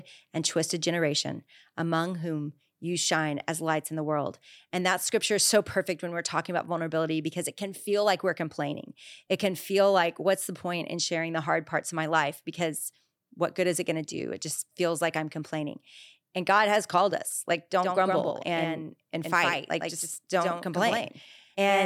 and twisted generation, among whom you shine as lights in the world. And that scripture is so perfect when we're talking about vulnerability because it can feel like we're complaining. It can feel like, what's the point in sharing the hard parts of my life? Because what good is it going to do? It just feels like I'm complaining. And God has called us, like, don't grumble and and fight. Like just don't complain. And